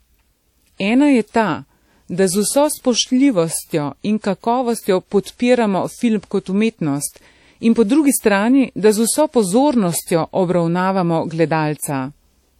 Ena je ta, da z vso spoštljivostjo in kakovostjo podpiramo film kot umetnost, in po drugi strani, da z vso pozornostjo obravnavamo gledalca.